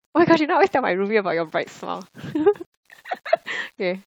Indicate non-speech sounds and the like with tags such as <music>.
oh-my-gosh you know I always tell my roomie about your bright smile <laughs> okay